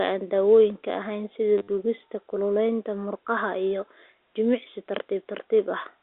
aan dawooyinka ahayn sida duugista, kululaynta murqaha, iyo jimicsi tartiib tartiib ah.